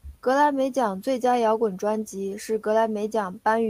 葛莱美奖最佳摇滚专辑是葛莱美奖颁